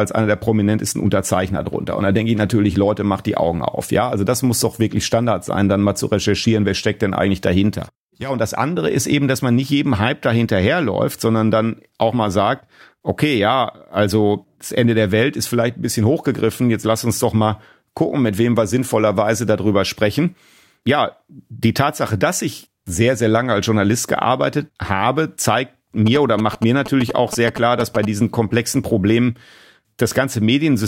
als einer der prominentesten Unterzeichner drunter. Und da denke ich natürlich, Leute, macht die Augen auf. Ja, also das muss doch wirklich Standard sein, dann mal zu recherchieren, wer steckt denn eigentlich dahinter. Ja, und das andere ist eben, dass man nicht jedem Hype da hinterherläuft, sondern dann auch mal sagt, okay, ja, also das Ende der Welt ist vielleicht ein bisschen hochgegriffen, jetzt lass uns doch mal gucken, mit wem wir sinnvollerweise darüber sprechen. Ja, die Tatsache, dass ich sehr, sehr lange als Journalist gearbeitet habe, zeigt mir oder macht mir natürlich auch sehr klar, dass bei diesen komplexen Problemen das ganze Mediensystem